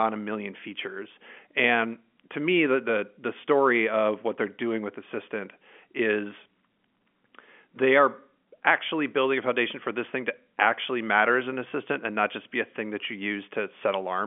on a million features. And to me, the the, the story of what they're doing with Assistant is they are actually building a foundation for this thing to actually matter as an assistant and not just be a thing that you use to set alarms